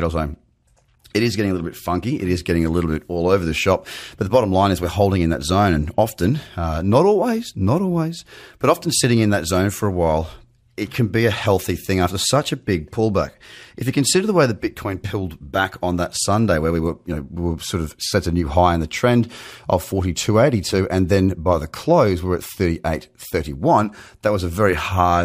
zone. It is getting a little bit funky. It is getting a little bit all over the shop. But the bottom line is we're holding in that zone, and often, uh, not always, not always, but often sitting in that zone for a while it can be a healthy thing after such a big pullback. If you consider the way the Bitcoin pulled back on that Sunday, where we were, you know, we were sort of set a new high in the trend of 42.82, and then by the close we are at 38.31. That was a very hard